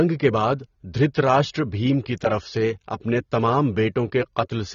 کے بعد، دھریتراشٹر بھیم کی طرف سے اپنے تمام بیٹوں کے قتل